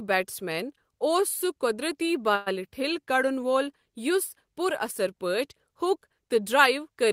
bats main, اوس سہ قۄدرتی بالہِ ٹِھل کڈن وول یُس پُر اثر پٲٹھۍ ہُک تہٕ ڈرٛایو